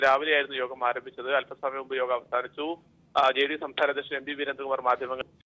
രാവിലെയായിരുന്നു യോഗം ആരംഭിച്ചത് അല്പസമയം മുമ്പ് യോഗം അവസാനിച്ചു ജെ ഡി യു സംസ്ഥാന അധ്യക്ഷൻ എം പി വീരേന്ദ്രകുമാർ മാധ്യമങ്ങൾ